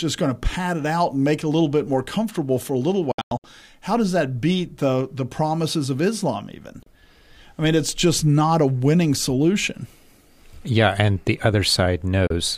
just going to pad it out and make it a little bit more comfortable for a little while, how does that beat the, the promises of Islam, even? I mean, it's just not a winning solution. Yeah, and the other side knows